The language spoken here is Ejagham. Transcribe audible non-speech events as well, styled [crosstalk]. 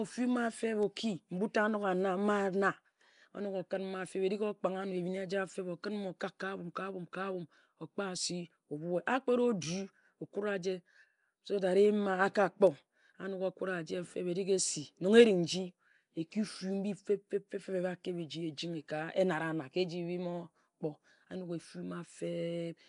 o-fu ma feb oki, mbuta a-nok a-na ma a-na. Onok okǝn ma feb, erig okpang ehbin eja feb, okǝn ma okak ka-abum-ka-a-bum, o-kpai asi okak. A kpet o-due, o-kue a-ie so that, eh-yim ma-a ka kpor. [unintelligible] Onok o-kut a-jie feb, erig esi, nong erig nji, e ki fue-mbi feb-feb-feb, ekeb eji ejin ghi ka ehna-ra-na ka eji be mo kpor. Enok efue ma feb-be,